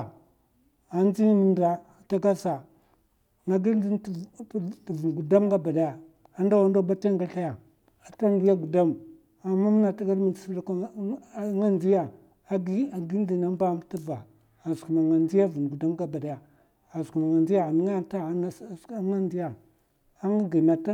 ndzi ng nda tagad sa gudam gaba daya a ndawa ndawa ba ta ngèslaya ata nglè gudam a mam na tagad ts dok. a nga ndiya a gi zlin tv mba'mba a skwi man nga ndzi vn gudam gabadaya a skwi ma nga ndiya nènga nts a nga ndiya a nga gimè ata